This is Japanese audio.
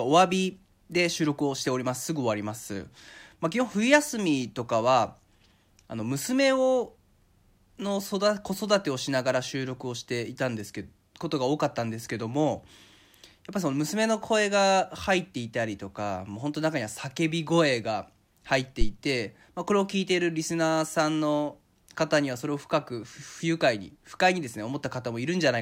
お詫びで収録をしております。すぐ終わります。まあ、基本冬休みとかは、あの、娘を、の育子育てをしながら収録をしていたんですけど、ことが多かったんですけども、やっぱその娘の声が入っていたりとか、もう本当中には叫び声が入っていて、まあ、これを聞いているリスナーさんの方にはそれを深く不愉快に不快にですね思った方もいるんじゃない